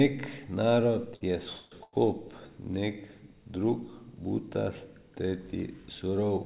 Nek narod je skop, nek drug butast, tretji surov.